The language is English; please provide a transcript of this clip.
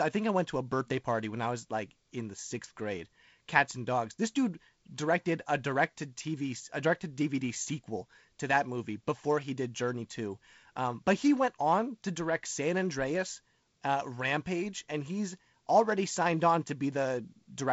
I think I went to a birthday party when I was like in the sixth grade. Cats and Dogs. This dude directed a directed TV, a directed DVD sequel to that movie before he did Journey Two. Um, but he went on to direct San Andreas, uh, Rampage, and he's already signed on to be the director